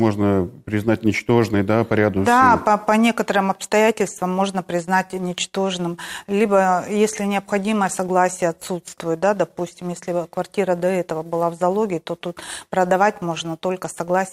можно признать ничтожной, да, по ряду. Да, по, по некоторым обстоятельствам можно признать ничтожным. Либо, если необходимое согласие отсутствует, да, допустим, если квартира до этого была в залоге, то тут продавать можно только согласие